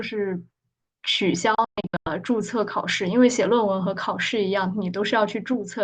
是取消那个注册考试，因为写论文和考试一样，你都是要去注册